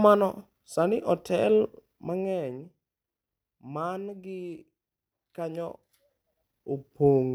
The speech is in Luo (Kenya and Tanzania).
kamano, sani otel mang'eny man gi kanyo opong'